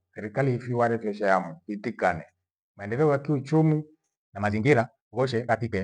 serikali ifiware kwesha ya mkwiti kane. Maendeleo wa kiuchumi na mazingira woshe katike